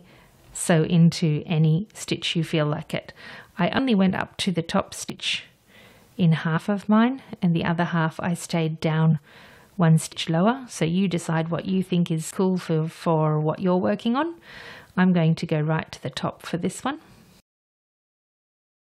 sew into any stitch you feel like it. I only went up to the top stitch in half of mine and the other half I stayed down one stitch lower. So you decide what you think is cool for, for what you're working on. I'm going to go right to the top for this one.